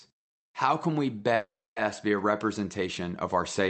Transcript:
How can we best be a representation of our Savior